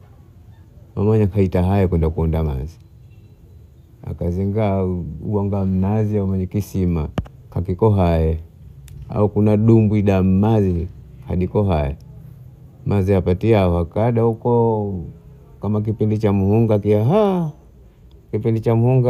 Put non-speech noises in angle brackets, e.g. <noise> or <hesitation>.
Pamoja tunaita hayo kuunda mazi kazingaa <hesitation> kuanga mnazi au ka kisima hakiko hae au kuna dumbwida mahe hadiko haya mazi apatie hapakada huko ee kama kipindi cha mvunga!! kipindi cha mvunga